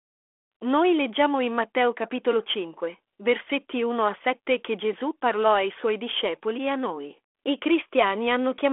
Noi leggiamo in Matteo capitolo 5, versetti 1 a 7 che Gesù parlò ai suoi discepoli e a noi. I cristiani hanno